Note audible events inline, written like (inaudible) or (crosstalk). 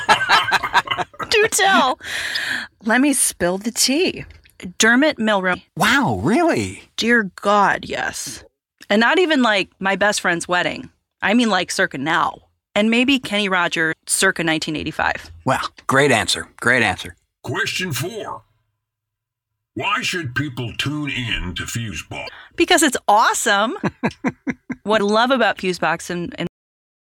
Do tell. Let me spill the tea. Dermot Mulroney. Wow, really? Dear God, yes. And not even like my best friend's wedding. I mean, like circa now. And maybe Kenny Rogers circa 1985. Well, great answer. Great answer. Question four Why should people tune in to Fusebox? Because it's awesome. (laughs) What love about Fusebox and, and everybody